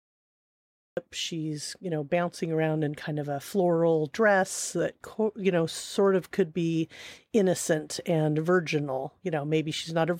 She's, you know, bouncing around in kind of a floral dress that, you know, sort of could be innocent and virginal. You know, maybe she's not a